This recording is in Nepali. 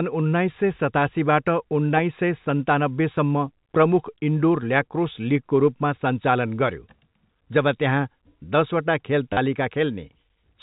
उन्नाइस सय सतासीबाट उन्नाइस सय सन्तानब्बेसम्म प्रमुख इनडोर ल्याक्रोस लिगको रूपमा सञ्चालन गऱ्यो, जब त्यहाँ दसवटा खेल तालिका खेल्ने